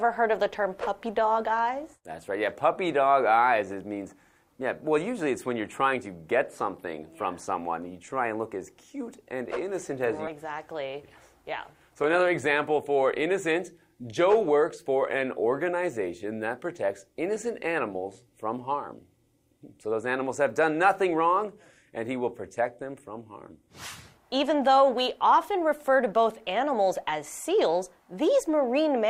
ever heard of the term puppy dog eyes? That's right. Yeah, puppy dog eyes it means yeah, well usually it's when you're trying to get something yeah. from someone. You try and look as cute and innocent as right, exactly. Yeah. So another example for innocent, Joe works for an organization that protects innocent animals from harm. So those animals have done nothing wrong and he will protect them from harm. Even though we often refer to both animals as seals, these marine